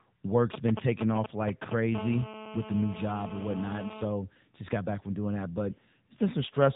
work's been taking off like crazy with the new job and whatnot. And so just got back from doing that. But it's been some stressful,